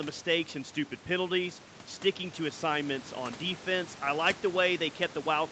mistakes and stupid penalties, sticking to assignments on defense. I like the way they kept the Wildcat